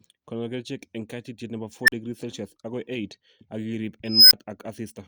Konor kerichek eng kaititiet nebo 4�c agoi 8�c ak iriip maat ak asista